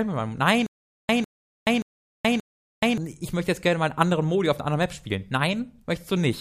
machen. Nein, ich möchte jetzt gerne mal einen anderen Modi auf einer anderen Map spielen. Nein, möchtest du nicht.